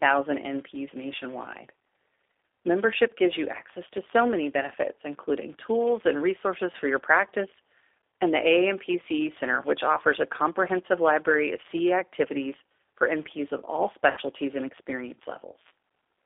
NPs nationwide. Membership gives you access to so many benefits, including tools and resources for your practice, and the CE Center, which offers a comprehensive library of CE activities for NPs of all specialties and experience levels.